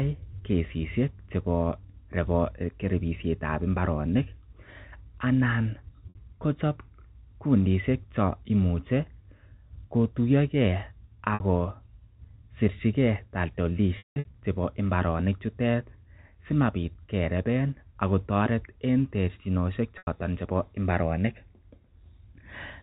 kesishek chebo repisiet ab mbaronik anan kochob kundishek chon kimuche kotuiyo ge akk kosirii ge title deedishek chebo mbaronik chutet simabit kereben akk kotoret en terchinosiek choton bo mbaronik